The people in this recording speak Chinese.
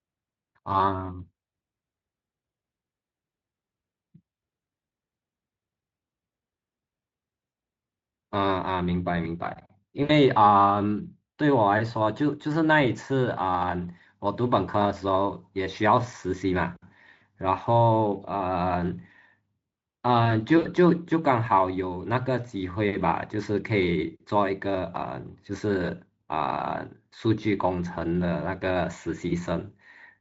啊？啊啊，明白明白，因为啊、对我来说，就就是那一次啊、我读本科的时候也需要实习嘛，然后呃呃，就就就刚好有那个机会吧，就是可以做一个啊、就是啊、数据工程的那个实习生